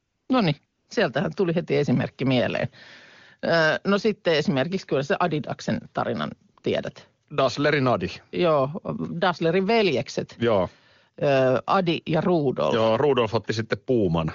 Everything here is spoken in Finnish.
No niin, sieltähän tuli heti esimerkki mieleen. Öö, no sitten esimerkiksi kyllä se Adidaksen tarinan tiedät. Dasslerin Adi. Joo, Dasslerin veljekset. Joo. Öö, Adi ja Rudolf. Joo, Rudolf otti sitten puuman.